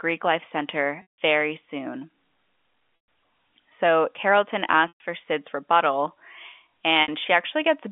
Greek Life Center very soon. So, Carrollton asks for Sid's rebuttal, and she actually gets